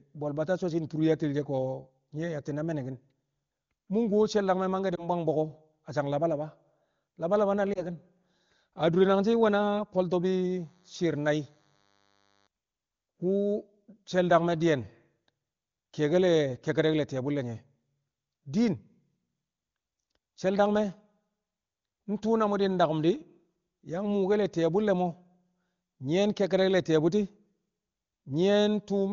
bo̱l batta so̱ shi̱ tur yatti̱l she̱ ko̱ nye̱ yatti̱ na me̱ne̱ki̱n mu̱ kuwo she̱l dangme̱ mangke̱ bwang boko a sang laba laba, Laba laba na li̱ye̱ki̱n. A dure nangshi̱ we̱na bi ko̱lto̱ bi shi̱i̱r nai̱ wu̱ she̱l dangme̱ diyen kiyen le̱ kekkedek le̱ ti̱ye̱ bu̱lle̱ nye̱. Din she̱l dangme̱ ntu̱u̱ na mu̱ di̱ ka daku̱m di̱ yang muukel ti̱ƴe̱ bulle̱ mo̱, nyi̱ƴe̱n kekkedek le̱ ti̱ye̱ bu̱ti̱, nyi̱ƴe̱n tu̱u̱m,